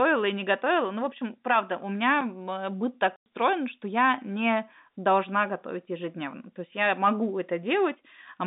и не готовила. Ну, в общем, правда, у меня быт так устроен, что я не должна готовить ежедневно. То есть я могу это делать, а